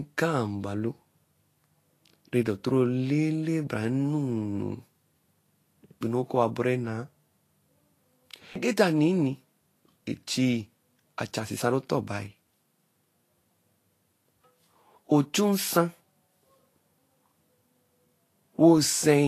akaa mbalo, nɛdɔ toro le-le bara nu-nu enu rɛ kɛ owa bɔra enaa egeta nninii e-chii acha sesaru ɔtõõ bai. Ochu nsa wa wɛ ose-i,